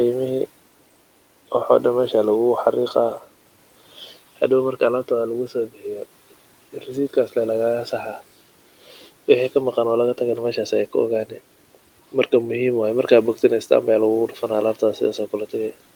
qiimihii waxoo dhan meeshaa luguguu xariiqa. Hadhow mark alaabtaad luguu soo bixiyo, risiit kaas ley lagaaga saxaa. Wixii kamaqan oo laga tagayna meeshas ay ka ogaani. Marka muhiim waay marka aa boktana stamp ayaa luguga dhufana alabtaa saas aa ku la tagi.